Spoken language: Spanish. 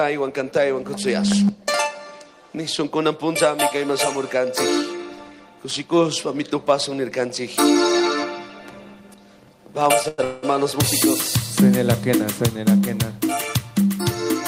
wan cantai wan cocheas. Ni son con un punta mi que más amor canchi. Cosicos, pa mi tu paso unir canchi. Vamos hermanos músicos. Suene la quena, suene la quena.